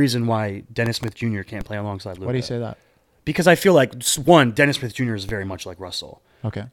reason why Dennis Smith Jr. can't play alongside Luka. Why do you say that? Because I feel like one, Dennis Smith Jr. is very much like Russell. Okay.